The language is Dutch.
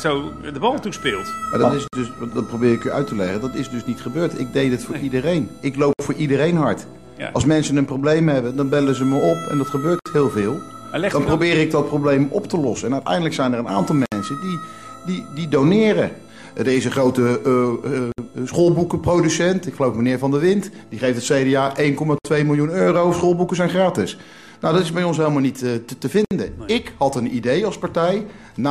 zo de bal toespeelt. Maar dat, is dus, dat probeer ik u uit te leggen, dat is dus niet gebeurd. Ik deed het voor iedereen. Ik loop voor iedereen hard. Als mensen een probleem hebben, dan bellen ze me op en dat gebeurt heel veel. Dan, dan probeer ik dat probleem op te lossen. En uiteindelijk zijn er een aantal mensen die, die, die doneren. Er is een grote eh, eh, eh, schoolboekenproducent, ik geloof meneer Van der Wind. Die geeft het CDA 1,2 miljoen euro. Schoolboeken zijn gratis. Nou, dat is bij ons helemaal niet te, te, vinden. Ik had een idee als partij,